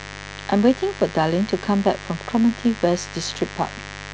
I'm waiting for Darlene to come back from Clementi West Distripark